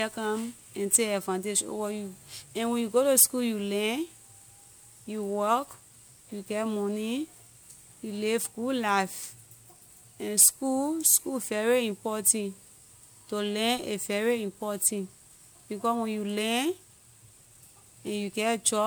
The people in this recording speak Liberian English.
come and take advantage over you and when you go to school you learn you work you get money you live good life and school school very important to learn a very important because when you learn and you get job